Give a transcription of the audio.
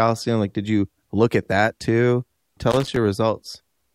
calcium. Like, did you look at that too? Tell us your results.